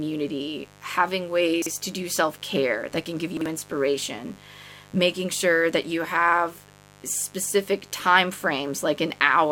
community having ways to do self-care that can give you inspiration making sure that you have specific time frames like an hour